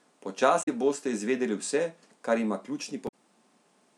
Počasi boste izvedeli vse, kar ima ključni